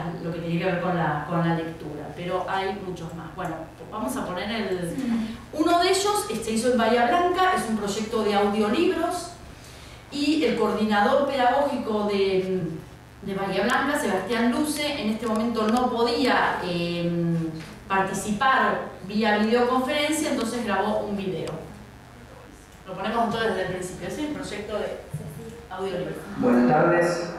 lo que tiene que ver con la, con la lectura, pero hay muchos más. Bueno, vamos a poner el... Uno de ellos se este, hizo en Bahía Blanca, es un proyecto de audiolibros y el coordinador pedagógico de, Bahía Blanca, Sebastián Luce, en este momento no podía em, participar vía videoconferencia, entonces grabó un video. Lo ponemos todo desde el principio, es el proyecto de... Buenas tardes,